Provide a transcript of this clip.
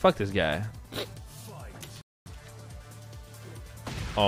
Fuck this guy.